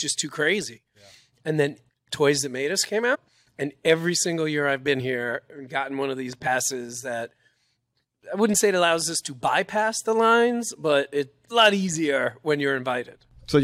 just too crazy. Yeah. And then Toys That Made Us came out. And every single year I've been here, and gotten one of these passes that I wouldn't say it allows us to bypass the lines, but it's a lot easier when you're invited. So you're